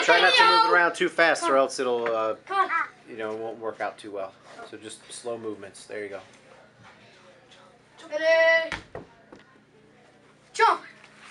I'll try not to move around too fast or else it'll, uh, you know, it won't work out too well. So just slow movements. There you go. Jump!